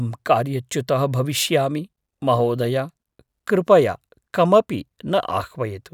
कार्यच्युतः भविष्यामि, महोदय! कृपया कमपि न आह्वयतु।